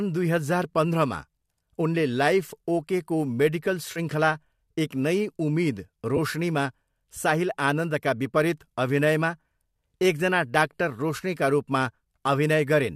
दुई हजार पन्ध्रमा, उनले लाइफ ओकेको मेडिकल शृङ्खला एक नई उम्मिद रोशनीमा साहिल आनन्दका विपरीत अभिनयमा एकजना डाक्टर रोशनीका रूपमा अभिनय गरिन्।